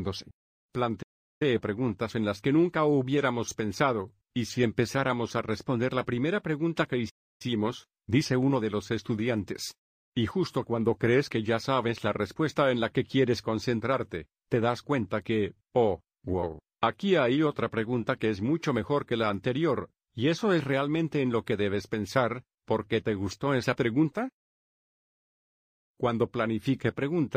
Plantee preguntas en las que nunca hubiéramos pensado, y si empezáramos a responder la primera pregunta que hicimos, dice uno de los estudiantes. Y justo cuando crees que ya sabes la respuesta en la que quieres concentrarte, te das cuenta que, oh, wow, aquí hay otra pregunta que es mucho mejor que la anterior, y eso es realmente en lo que debes pensar, ¿por qué te gustó esa pregunta? Cuando planifique preguntas,